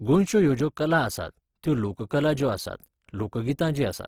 गोंयच्यो ह्यो ज्यो कला आसात, त्यो लोककला ज्यो आसात, लोकगितां जीं आसात,